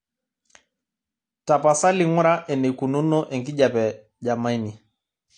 tapasali ng'ura eneikununo enkijiape jamaine